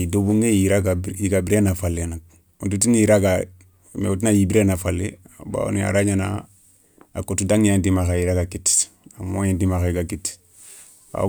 deubou ηeye i raga i ga biréna falé, wonta tini i raaga mais wotina i ya biréna falé, bawoni a ray gnana a kotou daηe yanti makha i raga kitta a moyen ti makha i raga kitta kha